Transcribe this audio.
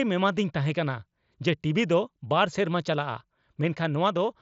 ᱮᱢᱟᱫᱤᱧ ᱛᱟᱦᱮᱠᱟᱱᱟ ᱡᱮ ᱴᱤᱵᱤ ᱫᱚ ᱒ ᱥᱮᱨᱢᱟ ᱪᱟᱞᱟᱜᱼᱟ ᱢᱮᱱᱠᱷᱟᱱ ᱱᱚᱣᱟ ᱫᱚ